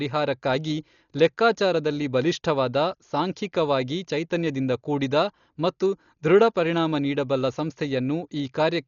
ಪರಿಹಾರಕ್ಕಾಗಿ ಲೆಕ್ಕಾಚಾರದಲ್ಲಿ ಬಲಿಷ್ಠವಾದ, ಸಾಂಖ್ಯಿಕವಾಗಿ ಚೈತನ್ಯದಿಂದ ಕೂಡಿದ ಮತ್ತು ದೃಢ ಪರಿಹಾರ ನೀಡಬಲ್ಲ ಸಂಸ್ಥೆಯನ್ನು ಈ ಕಾರ್ಯಕ್ಕೆ